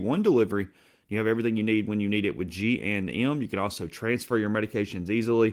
one delivery. You have everything you need when you need it with G&M. You can also transfer your medications easily.